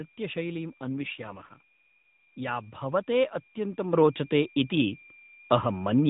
नृत्यशैलीम् अन्विष्यामः या भवते अत्यन्तं रोचते इति अहं मन्ये।